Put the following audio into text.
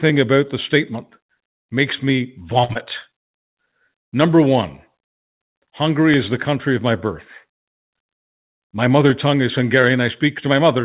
about the statement makes me vomit. Number one, Hungary is the country of my birth. My mother tongue is Hungarian. I speak to my mother